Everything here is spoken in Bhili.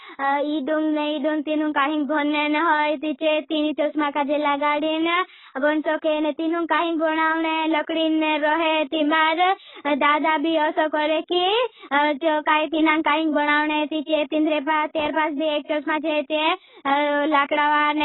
इडुंग ने इडुंग तीन उंग काहिंग बनने ने होयती। चे तीनी चोस्मा का जेन लगड़ेन बन सकेन तीन उंग काहिंग बनावने लकड़ेन रोहेती। मार दादा भी असो करे की चो काई तीनां काहि